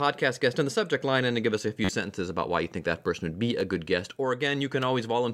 podcast guest in the subject line and give us a few sentences about why you think that person would be a good guest. Or again, you can always volunteer